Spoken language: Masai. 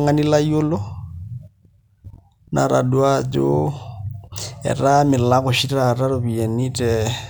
tung'ani layiolo nataduaa ajo etaa milak oshi taata iropiyiani